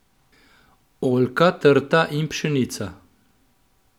Oljka, trta in pšenica.